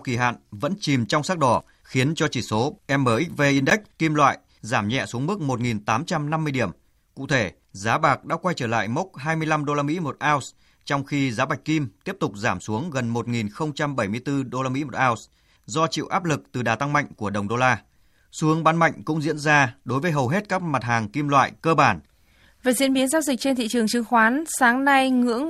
kỳ hạn vẫn chìm trong sắc đỏ, khiến cho chỉ số MXV Index kim loại giảm nhẹ xuống mức 1.850 điểm. Cụ thể, giá bạc đã quay trở lại mốc 25 đô la Mỹ một ounce, trong khi giá bạch kim tiếp tục giảm xuống gần 1.074 đô la Mỹ một ounce do chịu áp lực từ đà tăng mạnh của đồng đô la. Xu hướng bán mạnh cũng diễn ra đối với hầu hết các mặt hàng kim loại cơ bản về diễn biến giao dịch trên thị trường chứng khoán, sáng nay ngưỡng